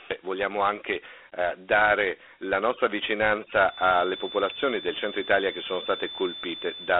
vogliamo anche eh, dare la nostra vicinanza alle popolazioni del centro Italia che sono state colpite dal